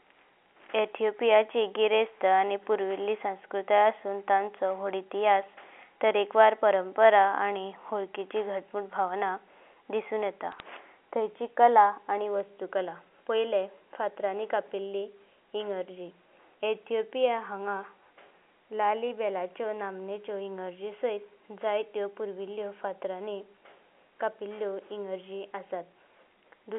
देशा इथिओपियाची गिरेस्ता। आनी पूर्विल्ली संस्कृतय असेना तिचो वडा इतिहास। तारकेवर परंपरा आनी वलखिची घाटमुत भावना दिसुना येता। थयांची कला आनी वास्तुकला। पायलें फतरांनि कपाळलीं इगरजी इथिओपिया हांगा लालीबेलाच्यो नामाणेच्यो इगरजी सयता। जायतयो पूर्वलयो फतरांनि कपाळल्यो इगरजी असता।